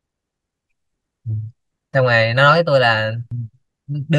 Ừ. xong rồi nó nói với tôi là đưa